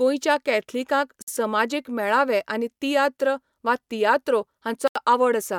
गोंयच्या कॅथलिकांक समाजीक मेळावे आनी तियात्र वा तियात्रो हांचो आवड आसा.